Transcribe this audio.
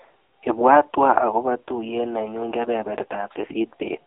Ibwatwa akobo tuiyet nenyuu kebebertap sisit bet.